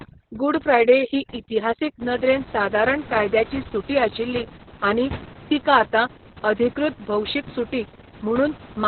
good Friday ही इतिहासीक नदरेन सादारण कायद्याची सुटी आशिल्ली आनी तिका आतां अधिकृत भौशीक सुटी म्हुणून